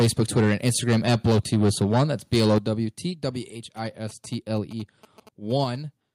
Facebook, Twitter, and Instagram at Blow T Whistle One. That's B L O W T W H I S T L E One.